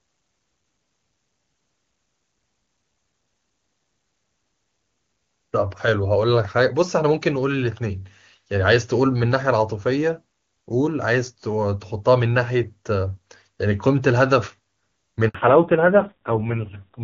طب حلو هقول لك حاجه بص احنا ممكن نقول الاثنين يعني عايز تقول من الناحيه العاطفيه قول عايز ت- تحطها من ناحيه آه، يعني قيمه الهدف من حلاوة الهدف أو من